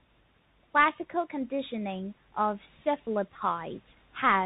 Classical conditioning of cephalopods has